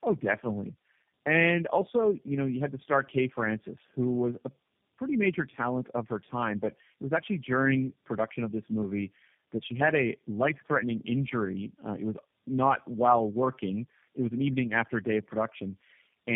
Oh, definitely. And also, you know, you had the star Kay Francis, who was a pretty major talent of her time, but it was actually during production of this movie that she had a life-threatening injury. Uh, it was not while working. It was an evening after a day of production,